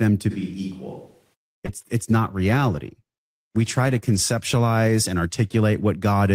them to be equal. It's it's not reality. We try to conceptualize and articulate what God